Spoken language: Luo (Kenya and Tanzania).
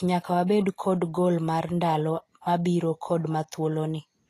nyaka wabed kod gol mar ndlo mabiro kod ma thuolo ni